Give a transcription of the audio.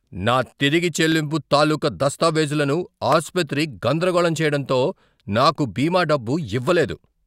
నా తిరిగి చెల్లింపు తాలూక దస్తావేజులను ఆసుపత్రి గందరగోళం చేయడంతో నాకు బీమా డబ్బు ఇవ్వలేదు.